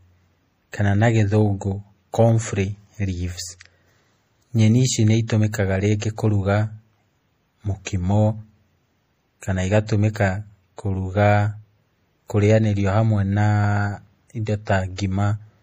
kana nagĩthũngũ confry leaves. Nyeni ici nĩitũmĩkaga rĩngĩ kũruga mũkimo, kana igatũmĩka kũruga, kũrĩanĩrio hamwe na indo ta ngima,